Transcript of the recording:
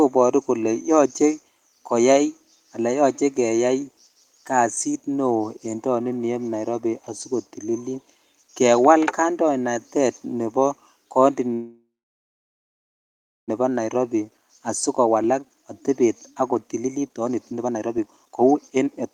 koboru kole kole yoche koyai kasit neo en taonit Nairobi asikotilil kewal koandoinatet konti nebo Nairobi asikowalak ak kotililit taonit nebo Nairobi kou en